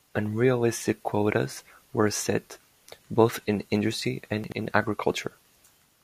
Unrealistic quotas were set, both in industry and in agriculture.